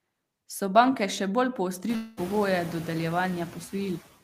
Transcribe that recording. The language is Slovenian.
So banke še bolj poostrile pogoje dodeljevanja posojil?